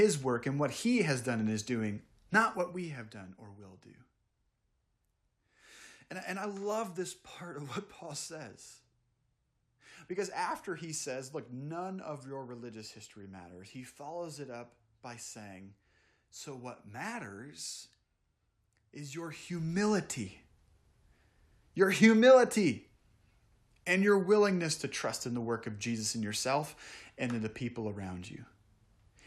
His work and what He has done and is doing, not what we have done or will do. And, and I love this part of what Paul says. Because after he says, Look, none of your religious history matters, he follows it up by saying, So what matters is your humility. Your humility and your willingness to trust in the work of Jesus in yourself and in the people around you.